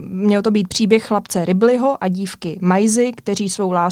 měl to být příběh chlapce Ribliho a dívky Majzy, kteří svou láskou